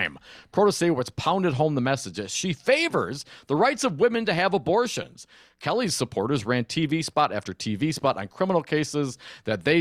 Protasiewicz pounded home the message that she favors the rights of women to have abortions. Kelly's supporters ran TV spot after TV spot on criminal cases that they